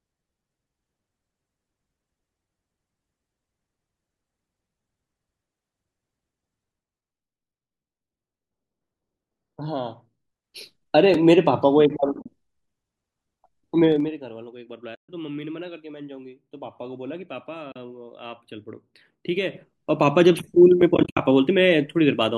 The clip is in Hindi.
हाँ अरे मेरे पापा को एक बार मे, मेरे घर वालों को एक बार बुलाया तो मम्मी ने मना कर दिया मैं नहीं जाऊंगी तो पापा को बोला कि पापा आप चल पड़ो ठीक है और पापा जब स्कूल में पहुंचे पापा बोलते मैं थोड़ी देर बाद